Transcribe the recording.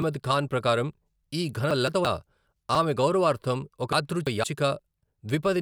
అహ్మద్ ఖాన్ ప్రకారం, ఈ ఘనత వల్ల ఆమె గౌరవార్థం ఒక యాదృచ్ఛిక ద్విపదిని